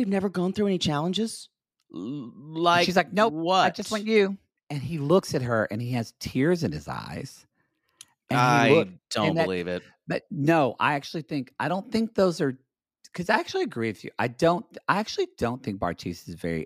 never gone through any challenges, like she's like, nope. What? I just want you. And he looks at her, and he has tears in his eyes. I don't that, believe it. But no, I actually think I don't think those are because I actually agree with you. I don't. I actually don't think Bartise is very